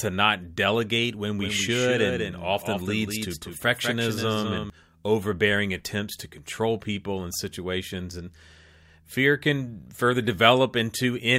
to not delegate when we should and often leads to perfectionism and overbearing attempts to control people and situations. And fear can further develop into